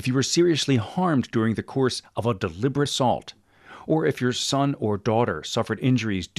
if you were seriously harmed during the course of a deliberate assault, or if your son or daughter suffered injuries due